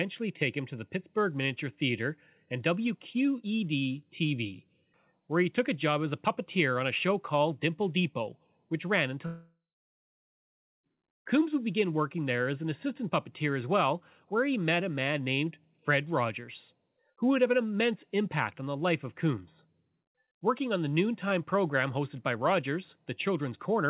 eventually take him to the Pittsburgh Miniature Theater and WQED TV, where he took a job as a puppeteer on a show called Dimple Depot, which ran until Coombs would begin working there as an assistant puppeteer as well, where he met a man named Fred Rogers, who would have an immense impact on the life of Coombs. Working on the noontime program hosted by Rogers, The Children's Corner,